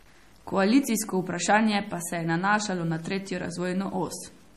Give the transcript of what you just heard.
Koalicijsko vprašanje pa se je nanašalo na tretjo razvojno os.